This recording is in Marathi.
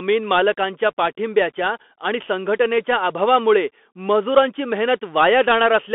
जमीनमालकांच्या पाठिंब्याच्या आणि संघटनेच्या अभावामुळे मजुरांची मेहनत वाया जाणार